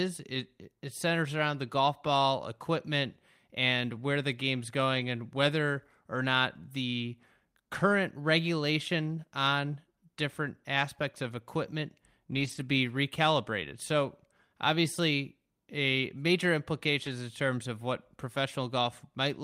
it, it centers around the golf ball equipment and where the game's going and whether or not the current regulation on different aspects of equipment needs to be recalibrated. So, obviously, a major implications in terms of what professional golf might